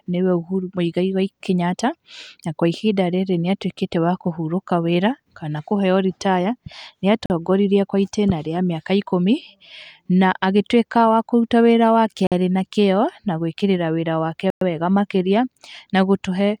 nĩ we ũhuru mũigai wa Kenyatta, na kwa ihinda rĩrĩ nĩatuĩkĩte wa kũhurũka wĩra kana kũheyo ritaya, nĩ atongoririe kwa itĩna rĩa mĩaka ikũmi na agĩtuĩka wa kũruta wĩra wake arĩ na kĩo, na gwĩkĩrĩra wĩra wake wega makĩria, na gũtũhe